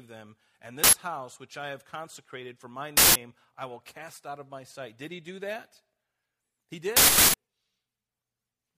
them, and this house which I have consecrated for my name, I will cast out of my sight. Did he do that? He did.